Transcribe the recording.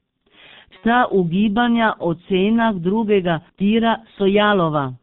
Vsa ugibanja o cenah drugega tira so jalova.